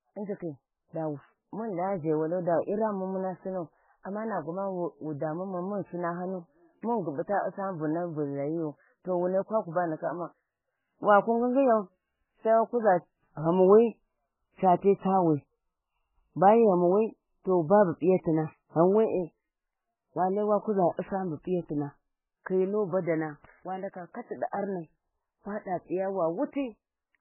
injikhi da munghi laya zhewalyu da wu irihimu mun sinau amma na gwanani wu damumun munghi sina hanu muna ghi gubbuta usani bug hi layiyu to wuna kwakwu bag hi ndaka umawa wa ngingigau sai wa kuza ghammuwi cati tawi bayi ghamunwi to babu p`iyatina to babu piyatina, ta wa laiwa kuza wani bu piyatina to kiyi na bada na wa ndaka di arnai wada yiwa wulthin